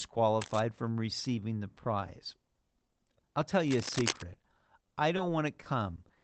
disqualified from receiving the prize. I'll tell you a secret. I don't want to come